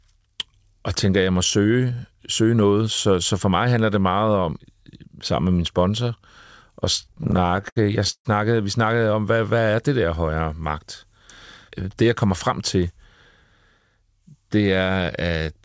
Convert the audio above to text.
og tænker, at jeg må søge, søge noget. Så, så for mig handler det meget om, sammen med min sponsor, øh, at snakke. Jeg snakkede, vi snakkede om, hvad, hvad er det der højere magt? Det, jeg kommer frem til, det er, at